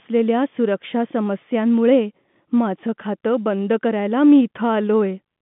असलेल्या सुरक्षा समस्यांमुळे माझं खातं बंद करायला मी इथं आलोय.